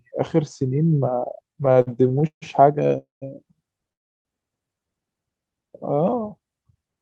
اخر سنين ما ما قدموش حاجه اه